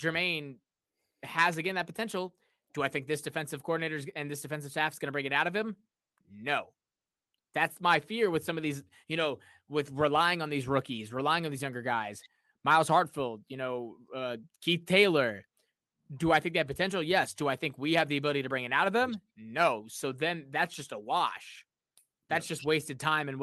Jermaine has again that potential. Do I think this defensive coordinator's and this defensive staff is going to bring it out of him? No. That's my fear with some of these, you know, with relying on these rookies, relying on these younger guys. Myles Hartsfield, you know, uh, Keith Taylor. Do I think they have potential? Yes. Do I think we have the ability to bring it out of them? No. So then that's just a wash. That's just wasted time and